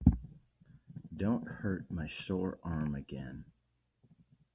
Don't hurt my sore arm again.